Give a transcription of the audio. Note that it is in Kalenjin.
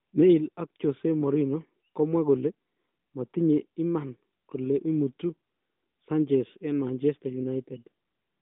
Mail ak jose mourihno komwa kole matinye imanan kole imutut saunchez en Manchester United